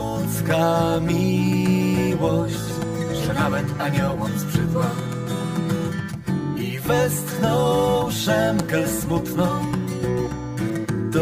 ludzka miłość Że nawet aniołom zbrzydła I westchnął szemkel smutno Do